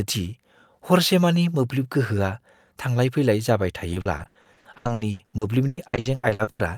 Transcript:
दि हरसेमानि मोब्लिब गोहोआ थांलाय-फैलाय जाबाय थायोब्ला, आंनि मोब्लिबनि आइजें-आइलाफोरा